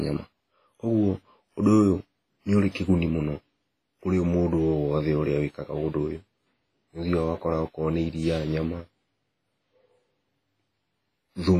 nyama , ũndũ ũyũ ũrĩ kĩgũni kũrĩ mũndũ o wothe ũrĩa wĩkaga ũndũ ũyũ nĩ ũthiaga ũgakora o korwo nĩ iriia, nyama, thumu